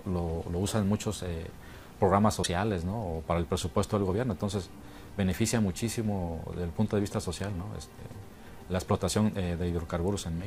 lo, usan muchos eh, programas sociales ¿no? o para el presupuesto del gobierno. Entonces, beneficia muchísimo desde el punto de vista social ¿no? Este, la explotación eh, de hidrocarburos en